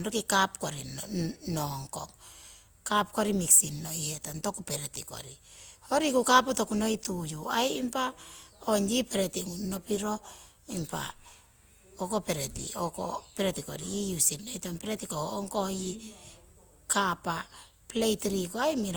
kapukori ngong kong, kapukori mixing noihetong, toku peretikori. Ho riku kapu tokunoi tokunoi tuyu ai impa peretikori. yi neihetong, peretiko ho ong koh yi kapa pereti yi riku